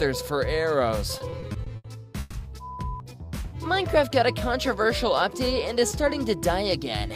feathers for arrows. Minecraft got a controversial update and is starting to die again.